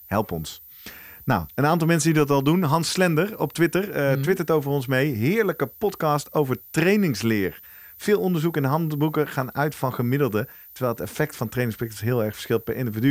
Help ons. Nou, een aantal mensen die dat al doen. Hans Slender op Twitter tweet eh, mhm. twittert over ons mee. Heerlijke podcast over trainingsleer. Veel onderzoek en handboeken gaan uit van gemiddelde. Terwijl het effect van trainingspractice heel erg verschilt per individu.